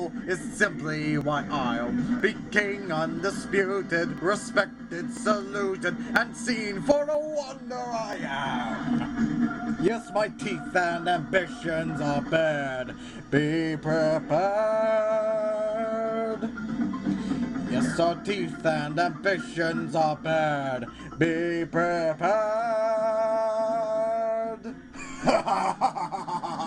is simply why I'll be king undisputed, respected, saluted, and seen for a wonder I am. Yes, my teeth and ambitions are bad. Be prepared. Yes, our teeth and ambitions are bad. Be prepared ha ha ha